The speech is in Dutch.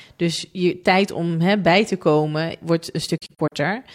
Dus je tijd om hè, bij te komen wordt een stukje korter.